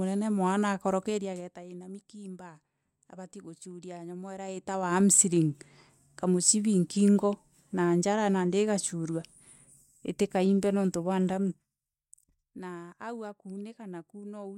ûmûnene mwara akarûkira ageta yinami kiimbaa. abati gûcûria a nyûmoira yitawa hamstring mûcila nkingo na njara nandi igacûrwa itikaimbe nontû bwa ndamû naaû akûnûka nakûo no